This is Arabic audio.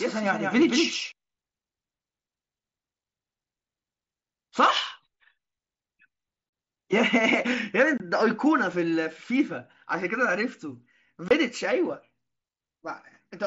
يس ثانيه واحده فيليتش صح يا- يعني ده ايقونه في ال- في فيفا عشان كده أنا عرفته فيليتش ايوه ما انت